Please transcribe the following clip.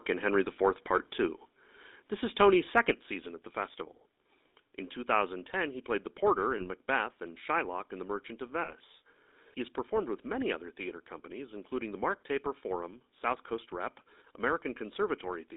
in Henry IV, Part 2. This is Tony's second season at the festival. In 2010, he played the porter in Macbeth and Shylock in The Merchant of Venice. He has performed with many other theater companies, including the Mark Taper Forum, South Coast Rep, American Conservatory